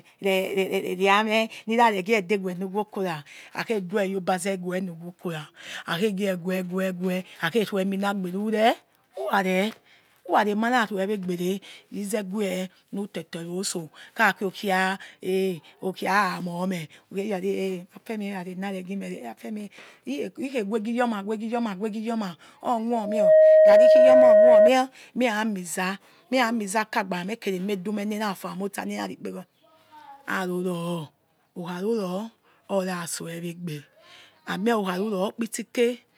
eh eh eh riamhe ni raregie dewe norgho kora akheu duwe yebaze gie weno wokora akheu duwe yabaze gie weno wokora akhi gie wewe akheu rue emina egbere whore who rare whore re mara rue egbere rizegue nutotoe ro utso khakiokia eh okia are mo meh rari eh afemeh era rena veghime hekhe co weghi yorma weghi yor ma or wormior rari khiyor ma owo mior meh ramiza meh raniza akagbara me kare medu me nerafamu otsa nera rikpeghoro haruror ukharu ror orasoe wegbe amie ukharu ror okpit sike